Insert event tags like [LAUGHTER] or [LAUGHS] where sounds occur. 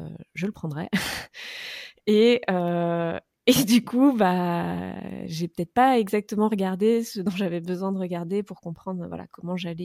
je le prendrai [LAUGHS] et et du coup bah j'ai peut-être pas exactement regardé ce dont j'avais besoin de regarder pour comprendre voilà comment j'allais